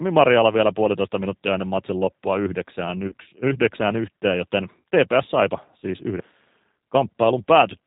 Marjala vielä puolitoista minuuttia ennen matsin loppua yhdeksään, yksi, yhdeksään yhteen, joten TPS Saipa siis kamppailun päätyttyä.